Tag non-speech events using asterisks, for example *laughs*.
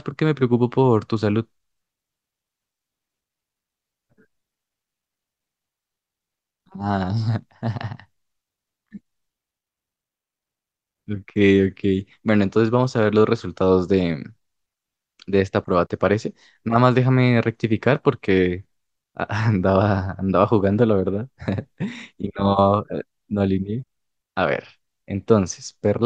porque me preocupo por tu salud. Ah. *laughs* Ok, ok. Bueno, entonces vamos a ver los resultados de, de esta prueba, ¿te parece? Nada más déjame rectificar porque a- *laughs* andaba, andaba jugando, la verdad, *laughs* y no, eh, no alineé. A ver, entonces,